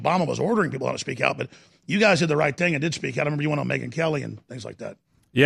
Obama was ordering people not to speak out, but you guys did the right thing and did speak out. I remember you went on Megyn Kelly and things like that. Yeah,